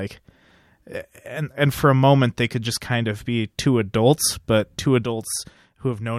like, and and for a moment they could just kind of be two adults, but two adults who have known